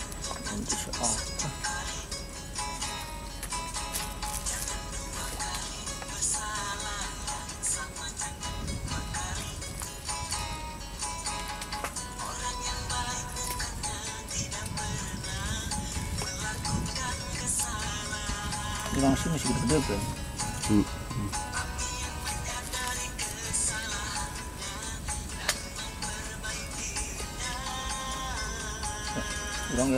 langsung masih gede kan hmm. orang